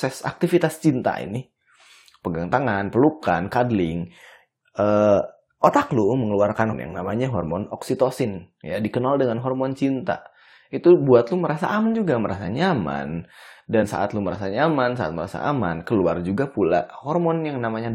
proses aktivitas cinta ini, pegang tangan, pelukan, cuddling, eh, Otak lu mengeluarkan yang namanya hormon oksitosin, ya dikenal dengan hormon cinta. Itu buat lu merasa aman juga, merasa nyaman. Dan saat lu merasa nyaman, saat merasa aman, keluar juga pula hormon yang namanya